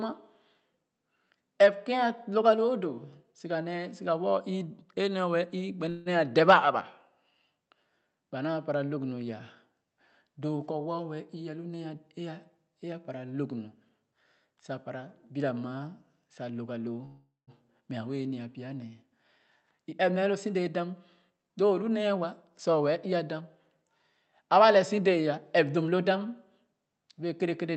ama ɛp kèn a lorga loo doo siga nee siga wa o ii é nee wa o ü gbene a dep aba ba naa para lõg nu yah doo kɔ wa wɛɛ nya pya nee i ɛp nee loo si dɛɛ dam doo o lu nee wa seh wɛɛü-ya dam aba lɛɛ si dɛɛa ɛp dum lo dam bee kerekere